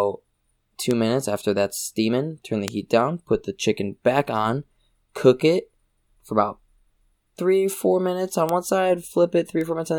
two minutes after that's steaming, turn the heat down, put the chicken back on, cook it for about three, four minutes on one side, flip it three, four minutes on